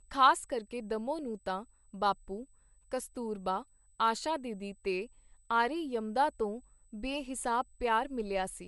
ਖ਼ਾਸ ਕਰਕੇ ਦੱਮੋ ਨੂੰ ਤਾਂ ਬਾਪੂ, ਕਸਤੂਰਬਾ, ਆਸ਼ਾ ਦੀਦੀ ਤੇ ਆਰੀਯਮਦਾ ਤੋਂ ਬੇਹਿਸਾਬ ਪਿਆਰ ਮਿਲਿਆ ਸੀ.